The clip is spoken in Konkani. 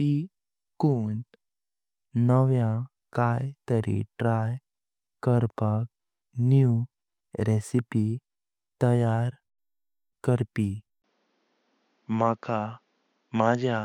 कण मावय काय तरी ट्राय करपाक नवी रेसिपी कारपी तयार। मका माझ्या